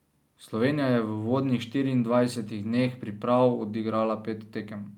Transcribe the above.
Slovenija je v uvodnih štiriindvajsetih dneh priprav odigrala pet tekem.